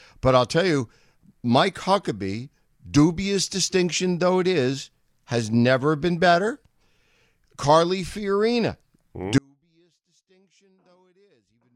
But I'll tell you, Mike Huckabee, dubious distinction though it is, has never been better. Carly Fiorina, hmm?